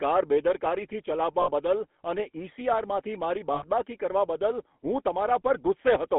Car બેદરકારીથી ચલાવવા બદલ અને ઈ.સી.આર.માંથી મારી બાદબાકી કરવા બદલ હું તમારા પર ગુસ્સે હતો.